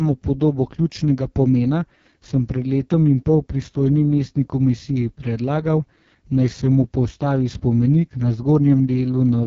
samopodobo ključnega pomena, sem pred letom in pol pristojni mestni komisiji predlagal, naj se mu postavi spomenik na zgornjem delu